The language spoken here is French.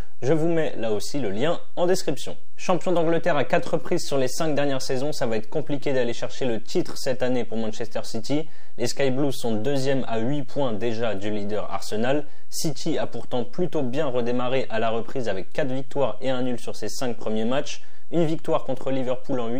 Je vous mets là aussi le lien en description. Champion d'Angleterre à 4 reprises sur les 5 dernières saisons, ça va être compliqué d'aller chercher le titre cette année pour Manchester City. Les Sky Blues sont deuxième à 8 points déjà du leader Arsenal. City a pourtant plutôt bien redémarré à la reprise avec 4 victoires et 1 nul sur ses 5 premiers matchs une victoire contre Liverpool en